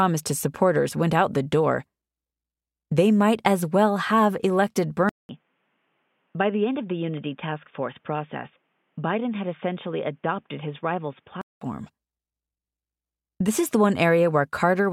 promised his supporters went out the door. They might as well have elected Bernie. By the end of the Unity Task Force process, Biden had essentially adopted his rival's platform. This is the one area where Carter